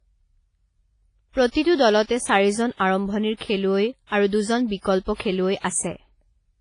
প্ৰতিটো দলতে চাৰিজন আৰম্ভণিৰ খেলুৱৈ আৰু দুজন বিকল্প খেলুৱৈ আছে।